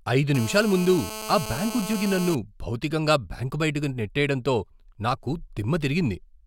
ఐదు నిమిషాల ముందు ఆ బ్యాంకు ఉద్యోగి నన్ను భౌతికంగా బ్యాంకు బయటకు నెట్టేయడంతో నాకు దిమ్మతిరిగింది.